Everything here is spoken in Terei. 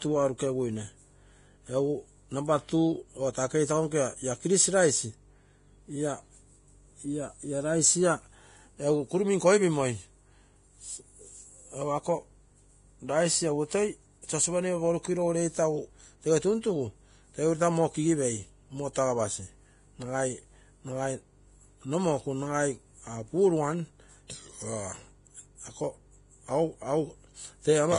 tuu ere arukeguine egu namba two or taa keitakonke ia kilisi rice iia, ia rice ia egu kuruminkoi pimoi egu ako rice egu toi sosope miere porukiro ureita egu tege tuntugu, egu toi taa muo kigipei, muo tagapasi nagai, nagai nomoku nagai, full one, or toi